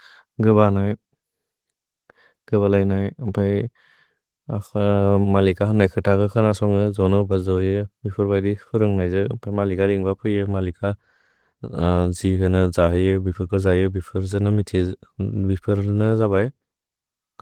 गब नै। गब लै नै। अम्फै अख मलिक नै खतग खन सोन्ग जोनो बजो ये। भिफुर् बै दि फुरन्ग् नै जो। अम्फै मलिक रिन्ग्बपु ये। मलिक जिवेन जहे ये। भिफुर् को जहे ये। भिफुर् जो न मिथि जे। भिफुर् न जबै।